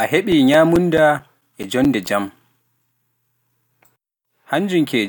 a heɓii nyaamunnda e jonnde jam, hannjum ke